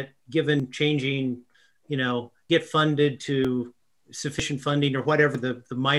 given changing, you know, get funded to sufficient funding or whatever the, the minor